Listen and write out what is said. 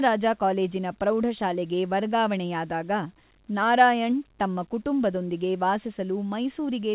ಕಾಲೇಜಿನ ಪ್ರೌಢಶಾಲೆಗೆ ವರ್ಗಾವಣೆಯಾದಾಗ ನಾರಾಯಣ್ ತಮ್ಮ ಕುಟುಂಬದೊಂದಿಗೆ ವಾಸಿಸಲು ಮೈಸೂರಿಗೆ